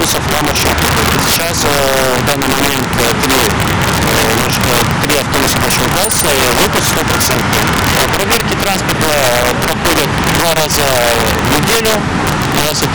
на маршруте. Сейчас э, в данный момент э, три три автобуса большого класса, выпуск стопроцентный. Проверки транспорта проходят два раза в неделю. У нас